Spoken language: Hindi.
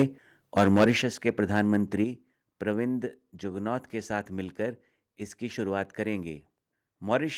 और मॉरिशस के प्रधानमंत्री प्रविंद जुगनौथ के साथ मिलकर इसकी शुरुआत करेंगे मॉरिशस